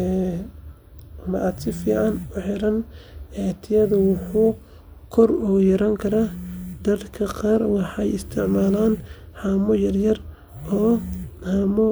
tiradaasi wuu ka yaraadaa. Dadka qaar waxay isticmaalaan haamo yar yar